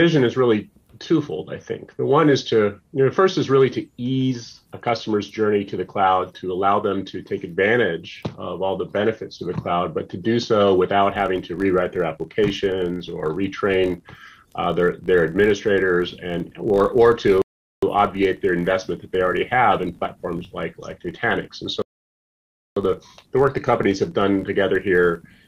vision is really twofold, I think. The one is to, you know, first is really to ease a customer's journey to the cloud, to allow them to take advantage of all the benefits of the cloud, but to do so without having to rewrite their applications or retrain uh, their their administrators and or or to obviate their investment that they already have in platforms like like Nutanix. And so the the work the companies have done together here,